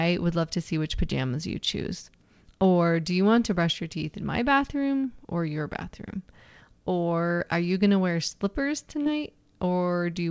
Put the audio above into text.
I would love to see which pajamas you choose. Or do you want to brush your teeth in my bathroom or your bathroom? Or are you going to wear slippers tonight? Or do you